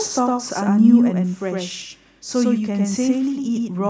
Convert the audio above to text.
stocks are new and fresh so you can safely eat